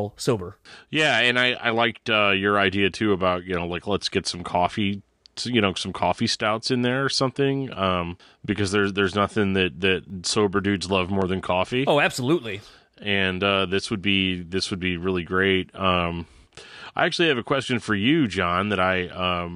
sober. Yeah, and I I liked uh, your idea too about, you know, like let's get some coffee you know some coffee stouts in there or something um, because there's there's nothing that that sober dudes love more than coffee oh absolutely and uh, this would be this would be really great um, I actually have a question for you, John. That I um,